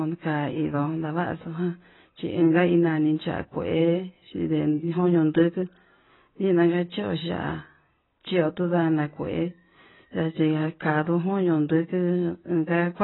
ka'í don ndavaxu ján chinka inani ya'á kue xhinen ñoño nduku ndinaga chó ya'á chio tundana kué ndachiga kadun yono ndukuu unjan kua